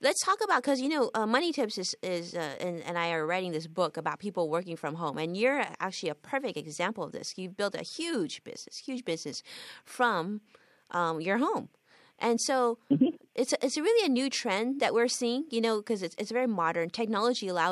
let's talk about, because, you know, uh, Money Tips is, is uh, and, and I are writing this book about people working from home. And you're actually a perfect example of this. You've built a huge business, huge business from um, your home. And so mm-hmm. it's, it's really a new trend that we're seeing, you know, because it's, it's very modern. Technology allows